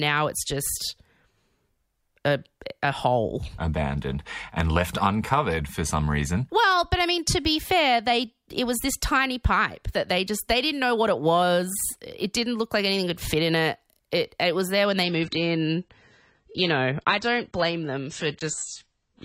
now it's just a, a hole. Abandoned and left uncovered for some reason. Well, but I mean, to be fair, they it was this tiny pipe that they just they didn't know what it was. It didn't look like anything could fit in it. It it was there when they moved in. You know, I don't blame them for just